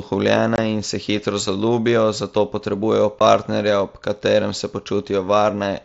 poduhovljene in se hitro zaljubijo, zato potrebujejo partnerja, ob katerem se počutijo varne